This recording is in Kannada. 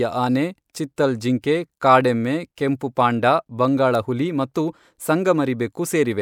ಆನೆ, ಚಿತ್ತಲ್ ಜಿಂಕೆ, ಕಾಡೆಮ್ಮೆ, ಕೆಂಪು ಪಾಂಡಾ, ಬಂಗಾಳ ಹುಲಿ ಮತ್ತು ಸಂಗಮರಿ ಬೆಕ್ಕು ಸೇರಿವೆ.